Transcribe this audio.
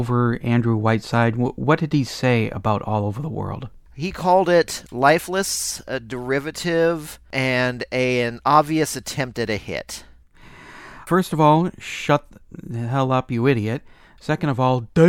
over Andrew Whiteside, what did he say about All Over the World? He called it lifeless, a derivative, and a, an obvious attempt at a hit. First of all, shut the hell up, you idiot. Second of all,